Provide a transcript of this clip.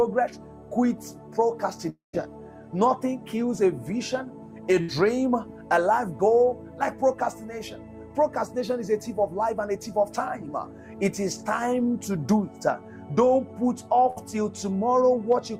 progress quit procrastination. Nothing kills a vision, a dream, a life goal like procrastination. Procrastination is a thief of life and a thief of time. It is time to do it. Don't put off till tomorrow what you